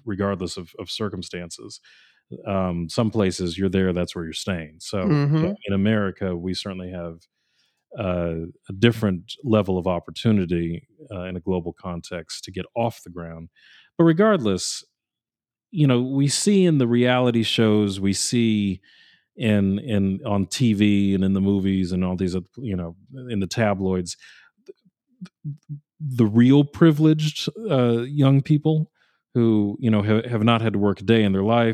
regardless of, of circumstances um, some places you're there, that's where you're staying. So mm-hmm. in America, we certainly have uh, a different level of opportunity uh, in a global context to get off the ground. But regardless, you know, we see in the reality shows, we see in in on TV and in the movies and all these, you know, in the tabloids, the real privileged uh, young people who you know have not had to work a day in their life.